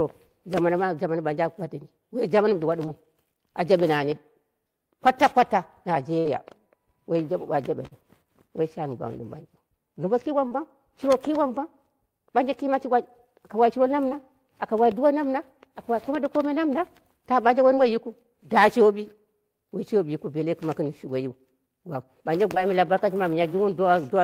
jaman ma jaman mɨ ɓanje a deni woi jaman mɨ ɗuwa ɗɨmɨu, a jaɓeni woi shani gwang ɗimi ɓanjeu, dumbo ki wom bam shurwo ki wom bam, ɓamje kime ashi aka wai shurwo lamna, aka wai duwo lamna aka wai komi da komi lamna ta ɓanje wo wunduwoi yikɨu da shobi woi yikɨu belle kɨma ka nashi woiyiu. Ɓanje gwai me barkashi ma miyai jung wun dowa